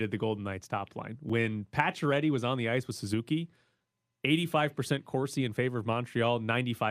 the Golden Knights' top line. When Pacioretty was on the ice with Suzuki, 85% Corsi in favor of Montreal, 95%